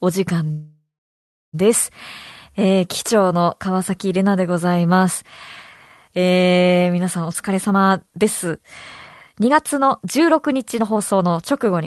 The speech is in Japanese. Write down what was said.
お時間です。えー、機長の川崎れなでございます、えー、皆さんお疲れ様です2月の16日の放送の直後に